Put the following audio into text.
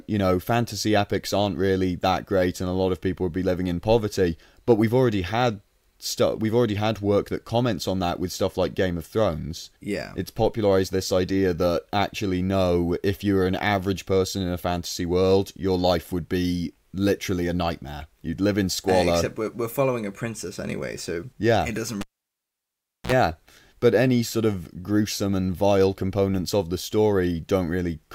you know fantasy epics aren't really that great, and a lot of people would be living in poverty. But we've already had stuff we've already had work that comments on that with stuff like Game of Thrones. Yeah. It's popularized this idea that actually no, if you were an average person in a fantasy world, your life would be literally a nightmare. You'd live in squalor. Uh, except we're, we're following a princess anyway, so yeah, it doesn't Yeah, but any sort of gruesome and vile components of the story don't really